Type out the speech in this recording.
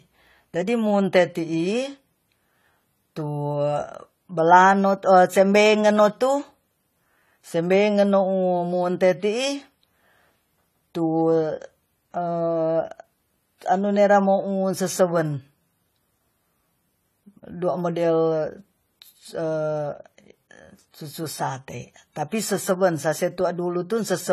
jadi munte ti'i tu belanok tu sembengetnotu sembengenou munte ti'i tu anunera mo'u sesewen dua model tusuk sate tapi sesewen sasetuadulutun